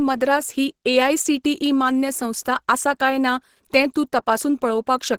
मद्रास ही एआयसीटीई मान्य संस्था आसा काय ना तें तूं तपासून पळोवपाक